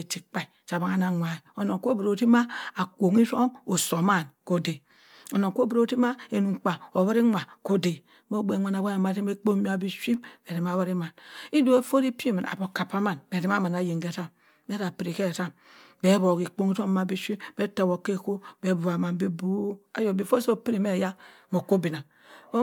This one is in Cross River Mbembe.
ekpah cha bah ha nwa oneng atima akwonyi etong suh maan koh odeh munun kwo buro utima enung kpa okeri nwa koh odey moh ogbe nwa ana timeh ekpo boh bi ship atimah awere mann edi eforh epiwimana akapa maan ayin ken etsam beh hah piri etsam beh woghe tong beh ship beh towoh keh ehoh beh buba ma oso upiri meh eya mo koh obina